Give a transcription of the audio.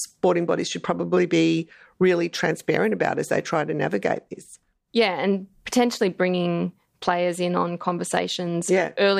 sporting bodies should probably be really transparent about as they try to navigate this yeah, and potentially bringing players in on conversations yeah. early